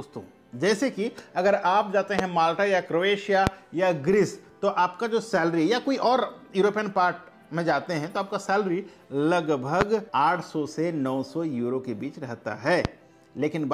दोस्तों जैसे कि अगर आप जाते हैं माल्टा या क्रोएशिया या ग्रीस तो आपका जो सैलरी या कोई और यूरोपियन पार्ट में जाते हैं तो आपका सैलरी लगभग 800 से 900 यूरो के बीच रहता है लेकिन